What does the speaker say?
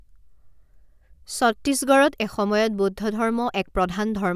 ছত্তীছগঢ়ত এসময়ত বৌদ্ধ ধৰ্ম এক প্ৰধান ধৰ্ম